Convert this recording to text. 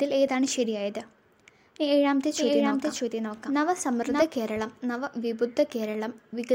ഇതിൽ ഏതാണ് ശരിയായത് ഏഴാമത്തെ ചോദ്യം നോക്കാം നവസമൃദ്ധ കേരളം നവവിബുദ്ധ കേരളം വികജ